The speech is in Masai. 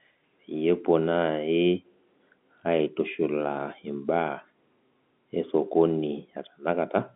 pepuo aitushulaa mbaa osokoni tenakata